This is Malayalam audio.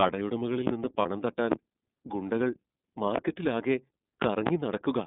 കടയുടമകളിൽ നിന്ന് പണം തട്ടാൻ ഗുണ്ടകൾ മാർക്കറ്റിലാകെ കറങ്ങിനടക്കുകാ.